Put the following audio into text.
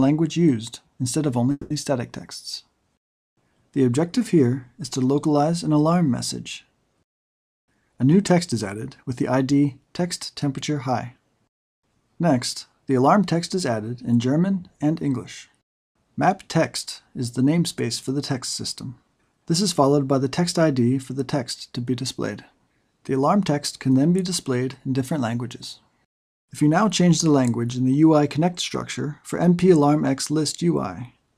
language used instead of only static texts. The objective here is to localize an alarm message. A new text is added with the ID text temperature high. Next, the alarm text is added in German and English. Map text is the namespace for the text system. This is followed by the text ID for the text to be displayed. The alarm text can then be displayed in different languages. If you now change the language in the UI Connect structure for MP Alarm X List UI,